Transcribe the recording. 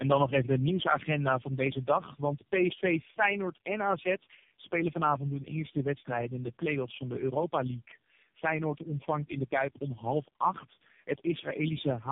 En dan nog even de nieuwsagenda van deze dag. Want PSV, Feyenoord en AZ spelen vanavond hun eerste wedstrijd in de play-offs van de Europa League. Feyenoord ontvangt in de Kuip om half acht het Israëlische